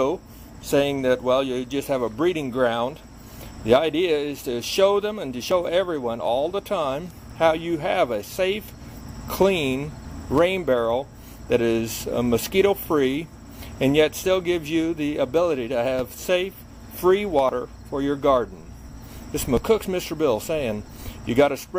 saying that, well, you just have a breeding ground, the idea is to show them and to show everyone all the time how you have a safe, clean rain barrel that is uh, mosquito free and yet still gives you the ability to have safe, free water for your garden. This is McCook's Mr. Bill saying, you got to spread